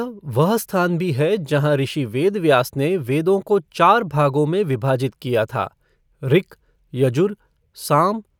वह स्थान भी है जहां ऋषि वेदव्यास ने वेदों को चार भागों में विभाजित किया था ऋक्, यजुर, साम